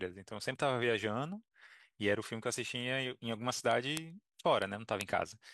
Então eu sempre tava viajando e era o filme que eu assistia em em alguma cidade fora, né? Não tava em casa.